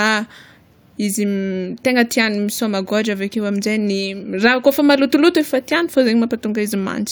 izy tegna tiàgny misaoma gôdra avekeo amonjegny raha kôfa malotoloto efa tiagny fôgna zay mahatonga izy mantsigny.